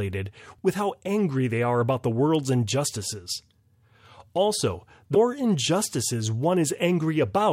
with how angry they are about the world's injustices. Also, the more injustices one is angry about,